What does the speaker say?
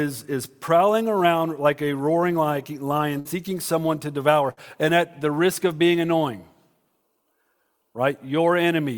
is, is prowling around like a roaring lion, seeking someone to devour, and at the risk of being annoying, right? Your enemy,